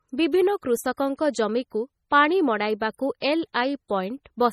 ବିଭିନ୍ନ କୃଷକଙ୍କ ଜମିକୁ ପାଣି ମଡ଼ାଇବାକୁ ଏଲ୍‌.ଆଇ. ପଏଣ୍ଟ